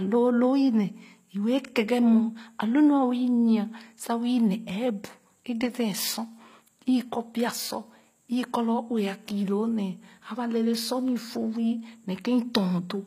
luu luu ine i wɛɛ ké ghe nwg a lu nu a wɛɛ nya sa wɛɛ ne eebu ee deden sor okɔ pia sɔ ikɔ lorgor ue a kii loo nee aba lele sɔ nu i fo wii ne kèn ton doo